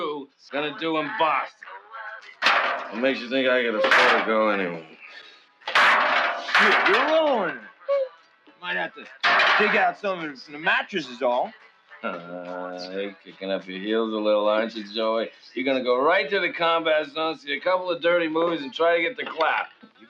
you gonna do in Boston? What makes you think I could afford to go anywhere? You're, rolling. Might have to dig out some of it from the mattress is all. Uh, you're kicking up your heels a little, aren't you, Joey? You're gonna go right to the combat zone, see a couple of dirty movies, and try to get the clap. You